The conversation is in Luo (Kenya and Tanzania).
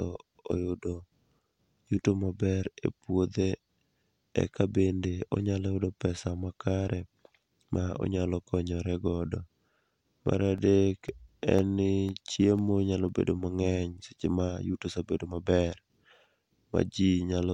oyudo yuto maber epuothe, eka bende onyalo yudo pesa makare ma onyalo konyoregodo. Mar adek en ni chiemo nyalo bedo mang'eny seche ma yuto osebedo maber, ma ji nyalo